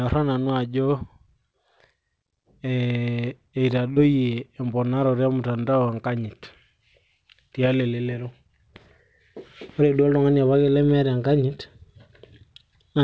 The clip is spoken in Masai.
manyorraa nanu ajo itadoyie emponaroto e mtandao enkanyit tialo elelero ore duo oltung'ani apake lemeeta enkanyit naa